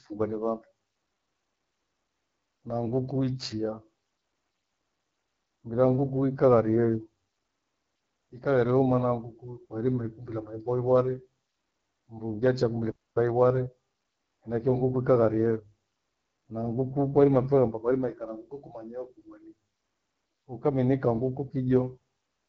ichiphungwa ni vandu, na nguku ichiya. Mira nghuku ikagharie, ikagharieyo maana nguku wairima ikumbi la maemba iware, mndu ngechaguliwa iware na icho nguku ikagharie. Na nguku kwairima fuya amba kwairima ikaa na nguku ikumanyieo kimayie, ukamiinika nguku kijo